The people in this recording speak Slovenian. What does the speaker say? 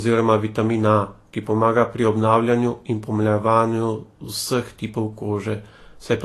oziroma vitamin A, ki pomaga pri obnavljanju in pomlajevanju vseh tipov kože, saj